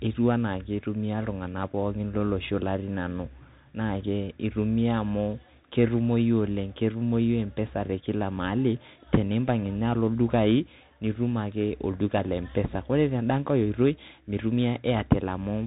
etiu anaake itumia iltung'anak pookin lolosho latii nanu, naake itumia amu ketumoyu oleng'. Ketumoyu mpesa te kila mahali tenimpang' nye alo ildukai nitum ake olduka le mpesa. Kore tenda nkae oitoi mitumia airtel amu